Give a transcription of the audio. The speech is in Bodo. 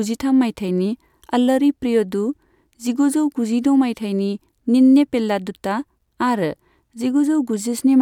गुजिथाम माइथायनि आल्लरी प्रियुडु, जिगुजौ गुजिद' माइथायनि निन्ने पेल्लादुता आरो जिगुजौ गुजिस्नि